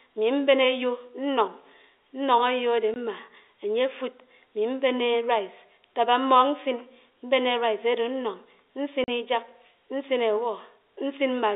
ámí mbén áyó ñnóñ, ñnóñ áyó ádé mmà áyéfid àmi mbéné rice ñtábá mmóñ ñsiñ, mbéné rice ádó ñnóñ, ñsín íjók, ñsín áwó, ñsìn